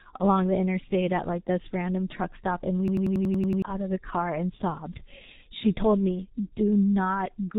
along the interstate at like this random truck stop, and we out of the car and sobbed. She told me, Do not